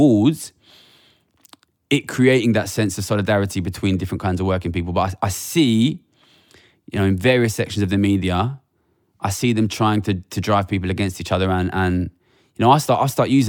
towards it creating that sense of solidarity between different kinds of working people. But I, I see, you know, in various sections of the media, I see them trying to to drive people against each other, and and you know, I start I start using